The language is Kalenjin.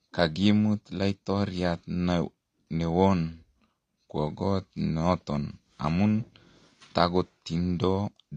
Kagimut Laitoriat newon kwo kot noton amun tagotindo